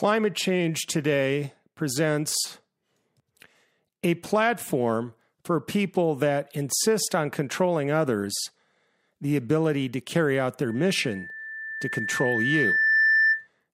Climate change today presents a platform for people that insist on controlling others the ability to carry out their mission to control you.